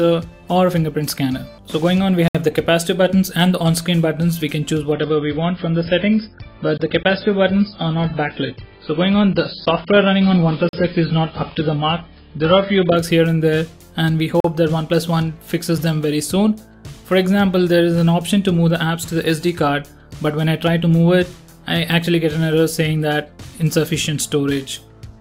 or a fingerprint scanner. So going on we have the capacitive buttons and the on-screen buttons, we can choose whatever we want from the settings, but the capacitive buttons are not backlit. So going on, the software running on OnePlus X is not up to the mark. There are a few bugs here and there, and we hope that OnePlus One fixes them very soon. For example, there is an option to move the apps to the SD card, but when I try to move it, I actually get an error saying that insufficient storage.